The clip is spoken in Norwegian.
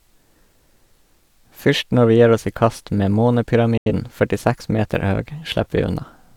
Fyrst når vi gjer oss i kast med månepyramiden, 46 meter høg, slepp vi unna.